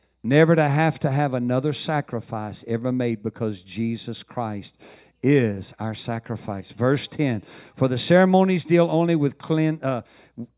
never to have to have another sacrifice ever made because Jesus Christ is our sacrifice. Verse 10 For the ceremonies deal only with clean, uh,